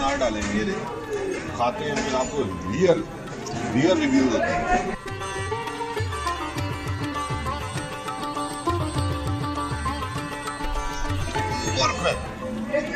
अनार डालेंगे ये खाते हैं फिर आपको रियल रियल रिव्यू देते हैं